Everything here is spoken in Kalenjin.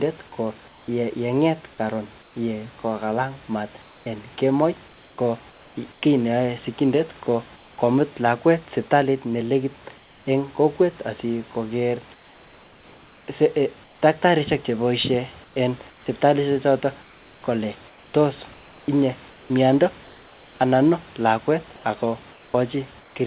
ko yeyenget karon yekokalang maat en kemoi ko kiy neae sigindet ko komut lakwet sipitalit ne nekit en kokwet asikoker um daktarishek cheboisie en sipitalishek chotok kole tos itinye miando anan lakwet ako kochi